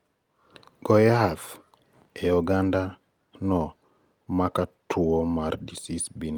go yadh deltramethrin kod bifenthrin e oganda mo maka twuo mar disease bean